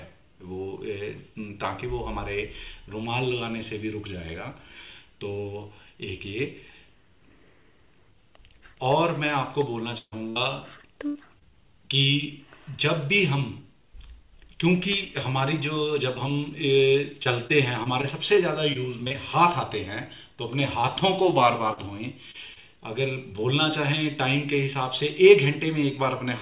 वो ताकि वो हमारे रुमाल लगाने से भी रुक जाएगा तो एक ये और मैं आपको बोलना चाहूँगा तो कि जब भी हम क्योंकि हमारी जो जब हम चलते हैं हमारे सबसे ज़्यादा यूज़ में हाथ आते हैं तो अपने हाथों को बार बार धोएं अगर बोलना चाहें टाइम के हिसाब से एक घंटे में एक बार अपने